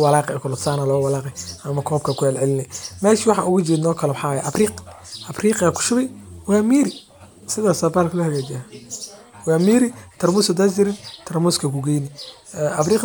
waxeey leeyihiin